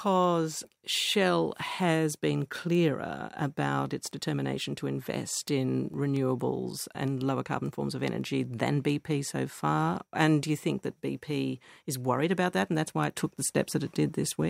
because Shell has been clearer about its determination to invest in renewables and lower carbon forms of energy than BP so far? And do you think that BP is worried about that and that's why it took the steps that it did this week?